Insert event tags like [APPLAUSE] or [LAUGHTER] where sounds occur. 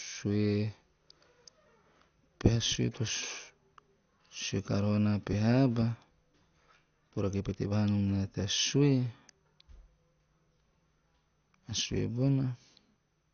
[UNINTELLIGIBLE] peha sue to sue karoha naa a peha aba, to rake pete vahaa nom naa tea sue, a sue bona na